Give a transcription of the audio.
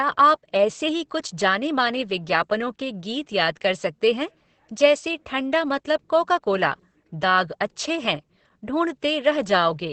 आप ऐसे ही कुछ जाने माने विज्ञापनों के गीत याद कर सकते हैं जैसे ठण्डा मतलब कोका कोला, दाग अच्छे हैं, ढूंढ़ते रह जाओगे।